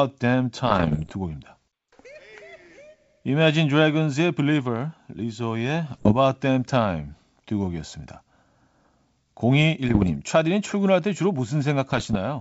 Damn Time 두 곡입니다. Imagine Dragons의 Believer, 리소의 About Damn Time 두 곡이었습니다. 0219님, 차디는 출근할 때 주로 무슨 생각하시나요?